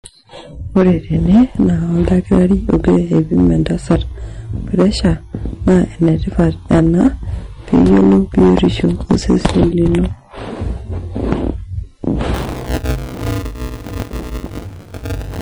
ore tene naa oldakitari ogira aipim entasat pressure naa enetipat ena piiyiolou biotisho osesen lino.